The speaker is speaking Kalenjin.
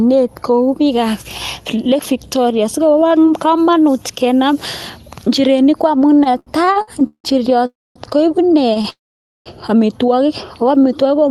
oinet kou biikab Lake Victoria, so bo kamanut kenam nchirenik ko amun ne tai, nchiriot koeku ine amitwokik, ko amitwokik